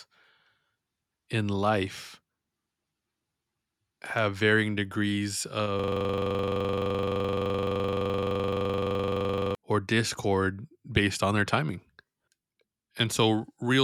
in life have varying degrees of or discord based on their timing. And so, real